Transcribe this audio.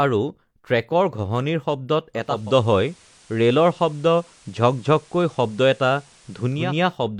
আৰু ট্ৰেকৰ ঘহঁনিৰ শব্দত এটা শব্দ হয় ৰেলৰ শব্দ ঝক ঝককৈ শব্দ এটা ধুনীয়া শব্দ